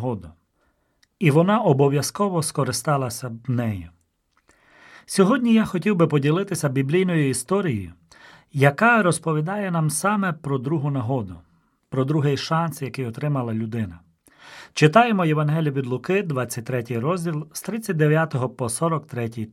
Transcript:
нагоду, і вона обов'язково скористалася б нею. Сьогодні я хотів би поділитися біблійною історією, яка розповідає нам саме про другу нагоду, про другий шанс, який отримала людина. Читаємо Євангелію від Луки, 23 розділ з 39 по 43